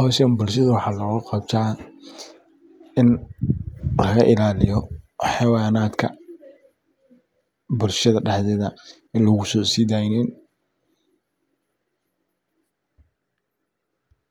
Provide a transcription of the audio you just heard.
Howshaan bulshada waxa logaqabta inii lagailaliyo xawayandka bbulshada dhexdeda lugusodeynin.